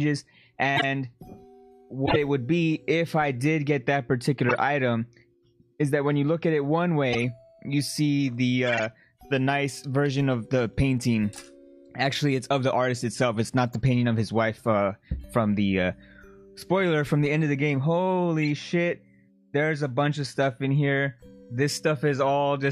And what it would be if I did get that particular item is that when you look at it one way, you see the uh, the nice version of the painting. Actually, it's of the artist itself. It's not the painting of his wife uh, from the uh, spoiler from the end of the game. Holy shit! There's a bunch of stuff in here. This stuff is all